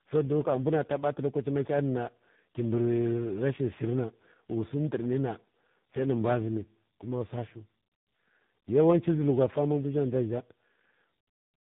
so don m ha mbw na ta bafa lokace ma ghə ni na kibə rashia shir na wsi ndar ni na sai mbw zən kuma wsa shiw yawan ce zəlhu wa fama mbw zha na dʒa zha